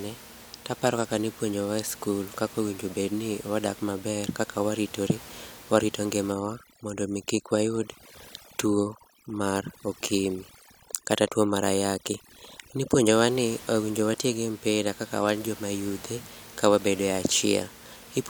taparo kaka nipuonjowa e skul. Kakowinjo bedni wadak maber, kaka waritore, warito ngimawa mondo mi kik wayud tuo mar okimi, kata tuo mar ayaki. Nipuonjowa ni owinjo watigi mpira kaka joma yudhe, kawabede achiel.